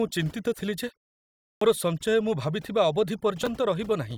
ମୁଁ ଚିନ୍ତିତ ଥିଲି ଯେ ମୋର ସଞ୍ଚୟ ମୁଁ ଭାବିଥିବା ଅବଧି ପର୍ଯ୍ୟନ୍ତ ରହିବ ନାହିଁ।